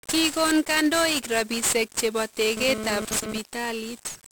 Kikon kantoik rabiisyek chebo tekeetaab sibitaliit